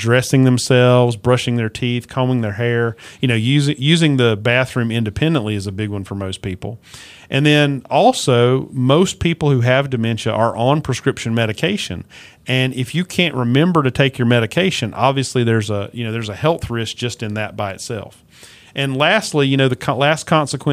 dressing themselves, brushing their teeth, combing their hair. You know, using using the bathroom independently is a big one for most people. And then also, most people who have dementia are on prescription medication. And if you can't remember to take your medication, obviously there's a you know there's a health risk just in that by itself. And lastly, you know, the co- last consequence